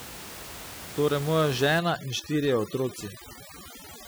Torej moja žena in štirje otroci.